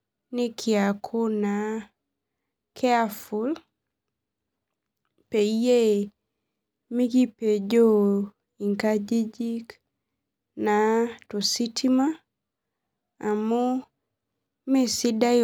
nikiaku carefull peyiebmikipejoo nkajijik tositima amu mesidai